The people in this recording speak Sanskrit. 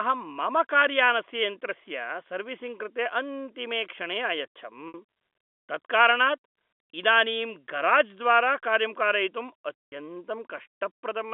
अहं मम कार्यानस्य यन्त्रस्य सर्विसिङ्ग् कृते अन्तिमे क्षणे अयच्छम्, तत्कारणात् इदानीं गराज्द्वारा कार्यं कारयितुम् अत्यन्तं कष्टप्रदम्